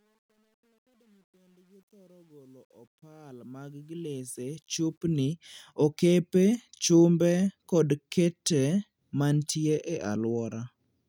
kanyakla kod nyithindgi thoro golo opal mag glese, chupni, okepe, chumbe, kod kete mantie e aluora.